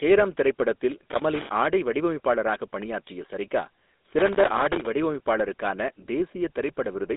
ஹே ராம்' திரைப்படத்தில் கமலின் ஆடை வடிவமைப்பாளராக பணியாற்றிய சரிகா, சிறந்த ஆடை வடிவமைப்பாளருக்கான தேசிய திரைப்பட விருதைப்